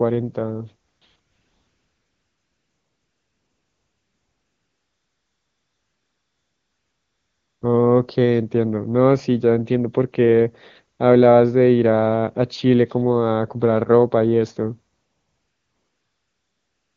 40. Ok, entiendo. No, sí, ya entiendo por qué hablabas de ir a, a Chile como a comprar ropa y esto.